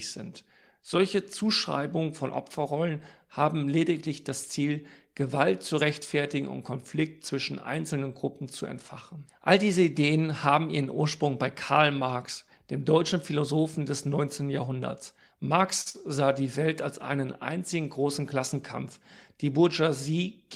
sind. Solche Zuschreibungen von Opferrollen haben lediglich das Ziel, Gewalt zu rechtfertigen und Konflikt zwischen einzelnen Gruppen zu entfachen. All diese Ideen haben ihren Ursprung bei Karl Marx, dem deutschen Philosophen des 19. Jahrhunderts. Marx sah die Welt als einen einzigen großen Klassenkampf, die Bourgeoisie